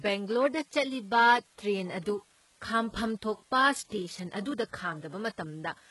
ꯕꯦꯡꯒꯂꯣꯔꯗ ꯆꯠꯂꯤꯕ ꯇ꯭ꯔꯦꯟ ꯑꯗꯨ ꯈꯥꯝꯐꯝ ꯊꯣꯛꯄ ꯁ꯭ꯇꯦꯁꯟ ꯑꯗꯨꯗ ꯈꯥꯝꯗꯕ ꯃꯇꯝꯗ